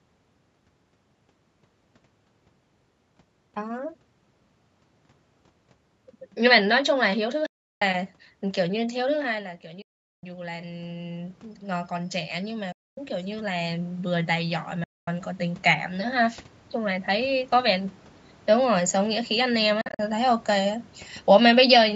đó nhưng mà nói chung là hiếu thứ là kiểu như hiếu thứ hai là kiểu như dù là ngò còn trẻ nhưng mà cũng kiểu như là vừa đầy giỏi mà còn có tình cảm nữa ha chung là thấy có vẻ đúng rồi sống nghĩa khí anh em á tôi thấy ok á ủa mà bây giờ